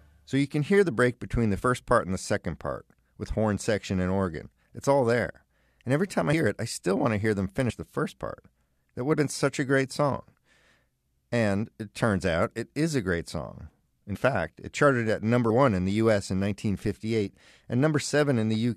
hear the break between the first part and the second part, with horn section and organ. It's all there. And every time I hear it, I still want to hear them finish the first part. That would been such a great song. And it turns out it is a great song. In fact, it charted at number one in the US in 1958 and number seven in the